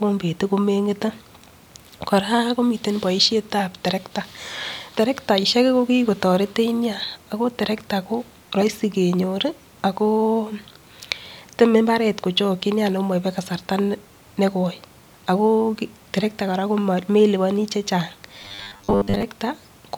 mogombet ko meng'ete. Kora komitie boishet ab terekta, terektaishek ko kiko toretech nea ako terekta ko rahisi kenyor ako temei mbaret kochokchi ako maibei kasarta negoi. Ago terekta kora ko melipani che chang. Amu terekta ko